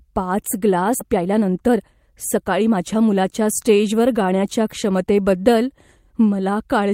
पाच ग्लास प्यायल्यानंतर सकाळी माझ्या मुलाच्या स्टेजवर गाण्याच्या क्षमतेबद्दल मला काळजी